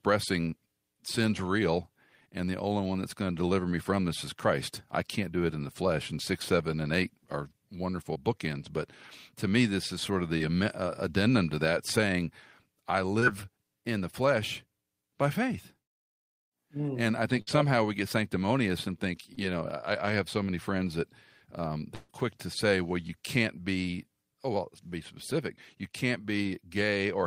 expressing sin's real and the only one that's going to deliver me from this is Christ. I can't do it in the flesh. And six, seven, and eight are wonderful bookends. But to me, this is sort of the uh, addendum to that, saying, I live in the flesh by faith. Mm. And I think somehow we get sanctimonious and think, you know, I, I have so many friends that um, they're quick to say, well, you can't be, oh, well, be specific, you can't be gay or